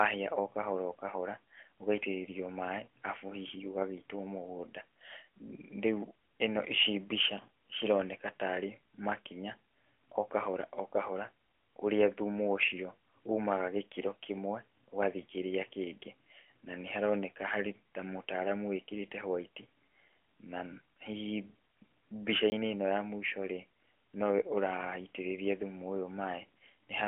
wagĩa o kahora o kahora ũgaitĩrĩrio maaĩ arabu hihi ũgagĩitwo mũgũnda , rĩu ici mbica cironekana tarĩ makinya o kahora o kahora ũrĩa thumu ũcio umaga gĩkĩro kĩmwe ũgathiĩ kĩrĩa kĩngĩ , na nĩ haroneka harĩ tarĩ mũtaaramu wĩkĩrĩte white , na hihi mbica -inĩ ĩno ya mũico rĩ nowe ũraitĩrĩria thumu ũyũ maaĩ , nĩ